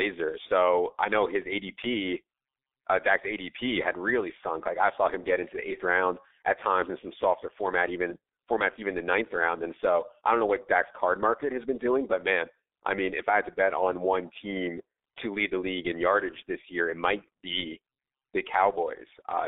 Glazer. So I know his ADP uh, Dak's ADP had really sunk. Like I saw him get into the eighth round at times in some softer format, even formats, even the ninth round. And so I don't know what Dak's card market has been doing, but man, I mean, if I had to bet on one team to lead the league in yardage this year, it might be the Cowboys. Uh,